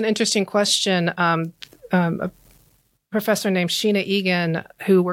an interesting question. Um, um, a professor named Sheena Eagan, who